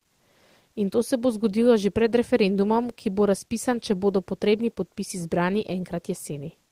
In to se bo zgodilo že pred referendumom, ki bo razpisan, če bodo potrebni podpisi zbrani, enkrat jeseni.